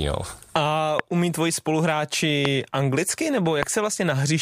No. A umí tvoji spoluhráči anglicky, nebo jak se vlastně na hřišti